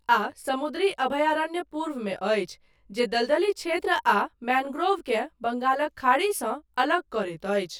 आ समुद्री अभयारण्य पूर्वमे अछि, जे दलदली क्षेत्र आ मैंग्रोव केँ बंगालक खाड़ीसँ अलग करैत अछि।